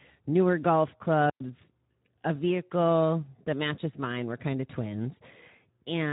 newer golf clubs a vehicle that matches mine we're kind of twins